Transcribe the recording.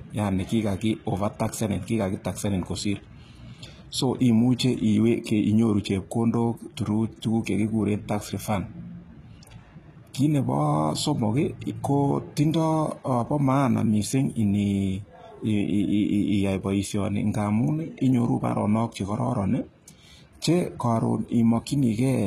Yani kikaki overtaxanin kikakitaxanin kosir. Imuche inyoru chepkondok through tukuk chekigure tax refund. Kit nebo somok ko bo maana mising ni iyai boishoni ngamun amun inyoru baronok chekororon che karon imokchinigei